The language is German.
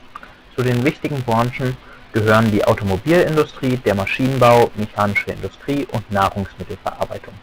Zu den wichtigen Branchen gehören die Automobilindustrie, der Maschinenbau, mechanische Industrie und Nahrungsmittelverarbeitung.